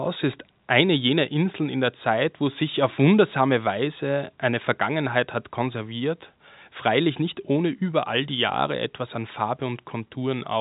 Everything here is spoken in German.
ist eine jener Inseln in der Zeit, wo sich auf wundersame Weise eine Vergangenheit hat konserviert, freilich nicht ohne über all die Jahre etwas an Farbe und Konturen auch